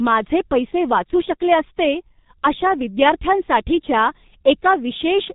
माझे पैसे वाचू शकले असते, अशा विद्यार्थ्यांसाठीच्या एका विशेष